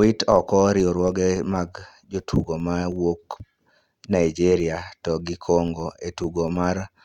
owit oko riwruoge mag jotugo ma wuok Nigeria to gi Congo e tugo mar